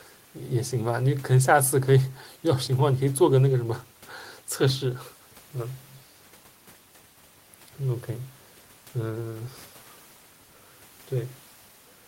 也也行吧，你可能下次可以遇到情况，你可以做个那个什么测试。嗯嗯，OK，嗯，对，